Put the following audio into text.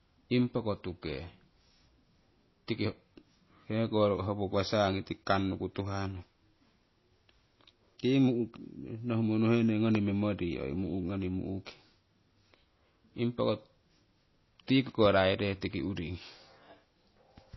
impako tuuke, tiki heko howoko sangi tiki kannuku tuhahnoki. Tii nohumo nuhene ngoni memory ngoni mu'king impako tii kokoraire tiki uuringi.